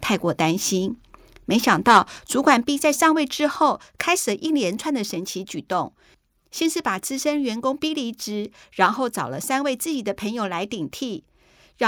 太过担心。没想到主管 B 在上位之后，开始了一连串的神奇举动。先是把资深员工逼离职，然后找了三位自己的朋友来顶替，然